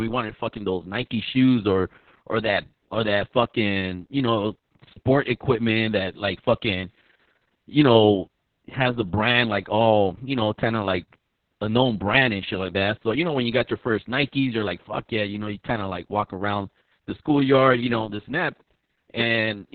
we wanted fucking those nike shoes or or that or that fucking you know sport equipment that like fucking, you know, has the brand like all, you know, kind of like a known brand and shit like that. So, you know, when you got your first Nikes, you're like, fuck yeah, you know, you kind of like walk around the schoolyard, you know, this and that. And,